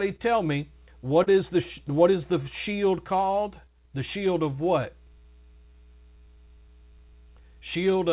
tell me, what is the, sh- what is the shield called? The shield of what? Shield